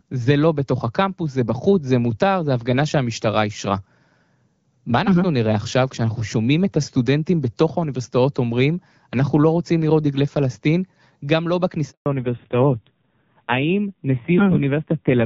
זה לא בתוך הקמפוס, זה בחוץ, זה מותר, זה הפגנה שהמשטרה אישרה. מה אנחנו נראה עכשיו כשאנחנו שומעים את הסטודנטים בתוך האוניברסיטאות אומרים, אנחנו לא רוצים לראות דגלי פלסטין, גם לא בכניסה לאוניברסיטאות. האם נשיא אה. אוניברסיטת תל